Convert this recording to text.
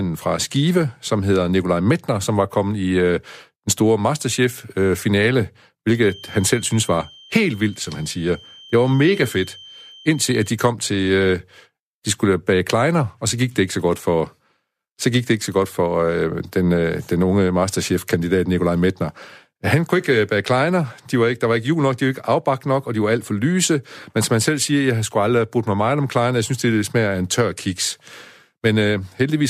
fra Skive, som hedder Nikolaj Mettner, som var kommet i den store Masterchef-finale hvilket han selv synes var helt vildt, som han siger. Det var mega fedt, indtil at de kom til, øh, de skulle bage kleiner, og så gik det ikke så godt for, så gik det ikke så godt for øh, den, øh, den unge masterchef-kandidat Nikolaj Mettner. Han kunne ikke øh, bage kleiner, de var ikke, der var ikke jul nok, de var ikke afbagt nok, og de var alt for lyse. Men som han selv siger, jeg skulle aldrig have brugt mig meget om kleiner, jeg synes, det smager af en tør kiks. Men øh, heldigvis